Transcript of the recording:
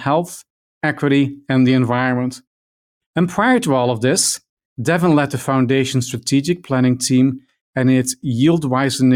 health, equity, and the environment. And prior to all of this, Devon led the Foundation's strategic planning team and its YieldWise